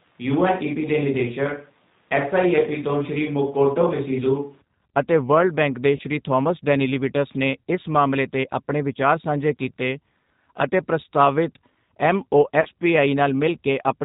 UNEP ਦੇ ਨਿਦੇਸ਼ਕ, SIAP ਤੋਂ ਸ੍ਰੀ ਮਕੋਟੋ ਸ਼ਿਮੀਜ਼ੂ ਅਤੇ ਵਰਲਡ ਬੈਂਕ ਦੇ ਸ੍ਰੀ ਥੌਮਸ ਡੈਨੀਲੀਵਿਟਜ਼ ਨੇ ਇਸ ਮਸਲੇ ਤੇ ਆਪਣੇ ਵਿਚਾਰ ਸਾਂਝੇ ਕੀਤੇ ਅਤੇ ਪ੍ਰਸਤਾਵਿਤ ਐਮਓਐਸਪੀਆਈ ਨਾਲ ਮਿਲ ਕੇ ਆਪਣੀਆਂ